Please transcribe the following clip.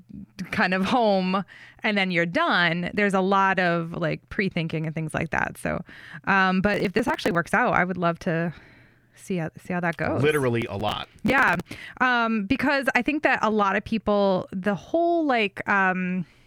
kind of home and then you're done, there's a lot of like pre thinking and things like that. So, um, but if this actually works out, I would love to see how see how that goes. Literally a lot. Yeah, um, because I think that a lot of people, the whole like. Um,